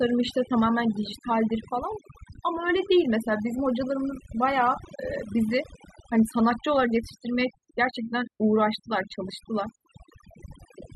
işte tamamen dijitaldir falan. Ama öyle değil mesela bizim hocalarımız bayağı e, bizi hani sanatçı olarak yetiştirmeye gerçekten uğraştılar, çalıştılar.